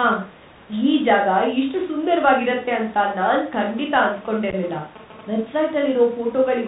ಈ ಜಾಗ ಇಷ್ಟ್ ಸುಂದರ್ವಾಗ್‌ ಇರತ್ತೆ ಅಂತ ನಾನ್‌ ಖಂಡಿತ ಅನ್ಕೊಂಡಿರ್ಲಿಲ್ಲ. ವೆಬ್‌ಸೈಟಲ್ಲಿರೋ ಫೋಟೋಗಳಿಗ್